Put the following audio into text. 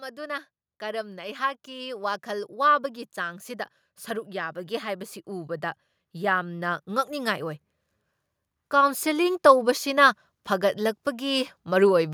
ꯑꯗꯨꯅ ꯀꯔꯝꯅ ꯑꯩꯍꯥꯛꯀꯤ ꯋꯥꯈꯜ ꯋꯥꯕꯒꯤ ꯆꯥꯡꯁꯤꯗ ꯁꯔꯨꯛ ꯌꯥꯕꯒꯦ ꯍꯥꯏꯕꯁꯤ ꯎꯕꯗ ꯌꯥꯝꯅ ꯉꯛꯅꯤꯡꯉꯥꯏ ꯑꯣꯏ ꯫ ꯀꯥꯎꯟꯁꯦꯂꯤꯡ ꯇꯧꯕꯁꯤꯅ ꯐꯒꯠꯂꯛꯄꯒꯤ ꯃꯔꯨ ꯑꯣꯏꯕ